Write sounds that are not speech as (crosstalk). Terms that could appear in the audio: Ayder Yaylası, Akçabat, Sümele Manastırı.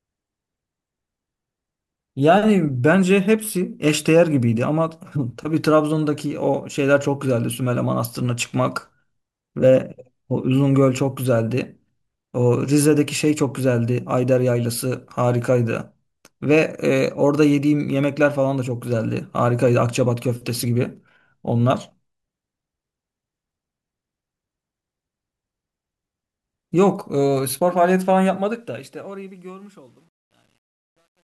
Yani bence hepsi eşdeğer gibiydi ama (laughs) tabii Trabzon'daki o şeyler çok güzeldi. Sümele Manastırı'na çıkmak. Ve o uzun çok güzeldi. O Rize'deki şey çok güzeldi. Ayder Yaylası harikaydı. Ve e, orada yediğim yemekler falan da çok güzeldi. Harikaydı. Akçabat köftesi gibi onlar. Yok, e, spor faaliyet falan yapmadık da işte orayı bir görmüş oldum. Yani zaten